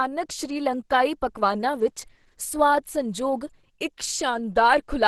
ਸਥਾਨਕ ਸ਼੍ਰੀਲੰਕਾਈ ਪਕਵਾਨਾਂ ਵਿੱਚ ਸੁਆਦ ਸੰਜੋਗ ਇੱਕ ਸ਼ਾਨਦਾਰ